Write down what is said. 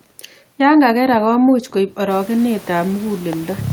Ya ngagerak komuch koib arogenet ab muguleledo